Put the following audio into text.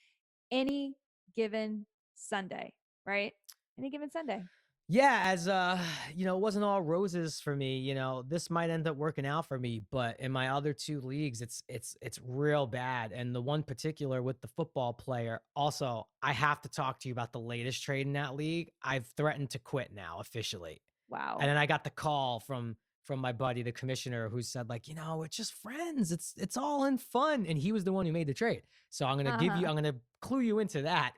any given Sunday, right? Any given Sunday. Yeah, as uh, you know, it wasn't all roses for me. You know, this might end up working out for me, but in my other two leagues, it's it's it's real bad. And the one particular with the football player, also, I have to talk to you about the latest trade in that league. I've threatened to quit now officially. Wow. And then I got the call from from my buddy, the commissioner, who said like, you know, it's just friends. It's it's all in fun, and he was the one who made the trade. So I'm gonna uh-huh. give you, uh-huh. I'm gonna clue you into that